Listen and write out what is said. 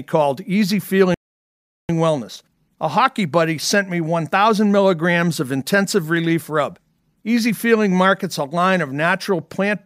called Easy Feeling Wellness. A hockey buddy sent me 1,000 milligrams of intensive relief rub. Easy Feeling markets a line of natural plant